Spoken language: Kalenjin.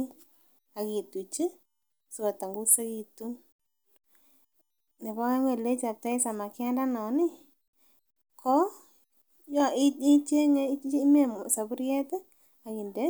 ak ituch ih sikotangusekitun nebo oeng elechoptoi samakiandanon ih ko icheng'e soburiet ak inde